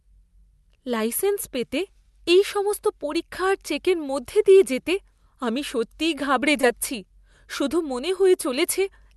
Licence পেতে এই সমস্ত পরীক্ষা আর চেকের মধ্য দিয়ে যেতে আমি সত্যিই ঘাবড়ে যাচ্ছি। শুধু মনে হয়ে চলেছে